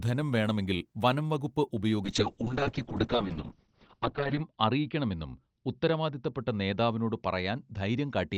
ധനം വേണമെങ്കിൽ വനംവകുപ്പ് ഉപയോഗിച്ച് ഉണ്ടാക്കിക്കൊടുക്കാമെന്നും അക്കാര്യം അറിയിക്കണമെന്നും ഉത്തരവാദിത്തപ്പെട്ട നേതാവിനോടു പറയാൻ ധൈര്യം കാട്ടിയ